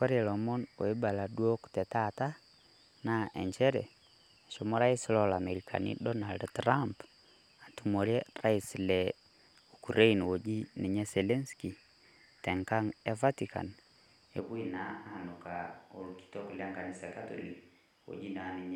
Kore lomoon oibaala dook te taata naa encheere eshomoo rais lo amerikani Donald Trump atumore rais le ukraine ojii ninye selensinky teng'a e vetikan nepoi naa anukaa olkitook le nkanisa e nkatolik oji naa ninye